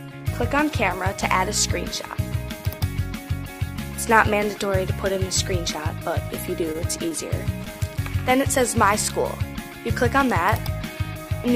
click on camera to add a screenshot. It's not mandatory to put in a screenshot, but if you do, it's easier. Then it says My School. You click on that, and